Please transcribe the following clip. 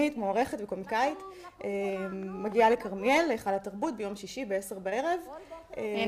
מוערכת וקומיקאית, אה, מגיעה לכרמיאל, להיכל התרבות ביום שישי ב-10 בערב. אה, הנה